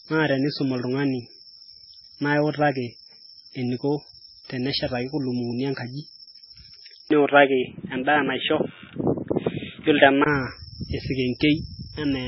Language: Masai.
naa tenisum oltungani naa iutaki eneiko teneshetaki ilukunkuni enkaji. niutaki edaa naisho, iyiolo tenaa esekenkei anaa